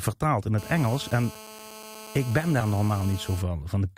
vertaald in het Engels. En ik ben daar normaal niet zo van, van de